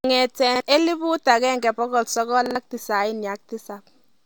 Kong'ete 1997.